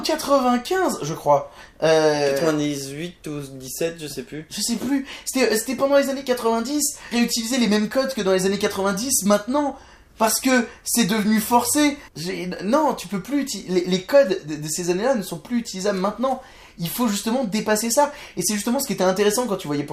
95, je crois. 98 euh, ou 17, je sais plus. Je sais plus. C'était euh, pendant les années 90. réutiliser les mêmes codes que dans les années 90 maintenant. Parce que c'est devenu forcé. Non, tu peux plus. Les, les codes de ces années-là ne sont plus utilisables maintenant il faut justement dépasser ça. Et c'est justement ce qui était intéressant quand tu voyais pour